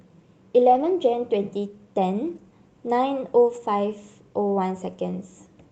eleven Jan twenty ten nine O five O one seconds